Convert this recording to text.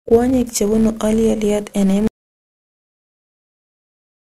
Kwonyik chebunu oleyetyet eng